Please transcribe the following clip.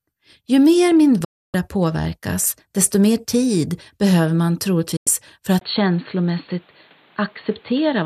Ju mer min vardag påverkas, desto mer tid behöver man troligtvis för att känslomässigt acceptera